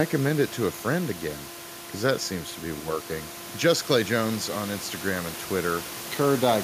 recommend it to a friend again because that seems to be working. Just Clay Jones on Instagram and Twitter.